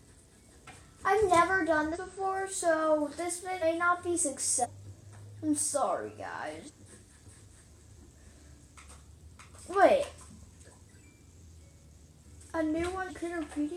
I've never done before, so this video may not be successful. I'm sorry, guys. Wait. A new one Critterpedia?